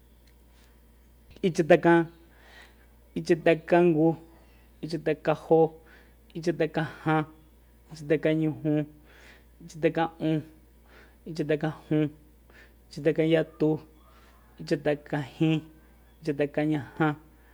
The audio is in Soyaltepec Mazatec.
ichatekan ichatekangu ichatekanjo ichatekajan ichatekañuju ichateka'un ichatekajun ichatekanyatu ichate kajin ichatekañaja